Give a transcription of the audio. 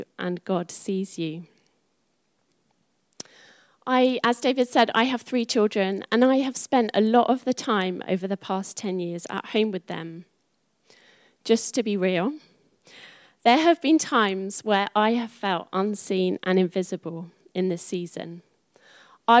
and God sees you. I, as David said, I have three children, and I have spent a lot of the time over the past 10 years at home with them. Just to be real, there have been times where I have felt unseen and invisible in this season. I